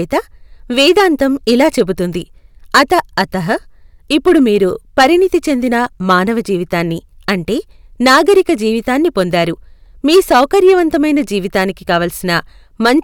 వేదాంతం ఇలా చెబుతోంది, అథ అథః ఇప్పుడు మీరు పరిణతిచెందిన మానవ జీవితాన్ని అంటే నాగరిక జీవితాన్ని పొందారు. మీ సౌకర్యవంతమైన జీవితానికి కావలిసిన మంచి